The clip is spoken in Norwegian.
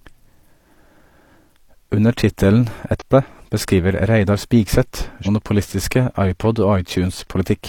Under tittelen eple» beskriver Reidar Spigseth monopolistiske iPod- og iTunes-politikk.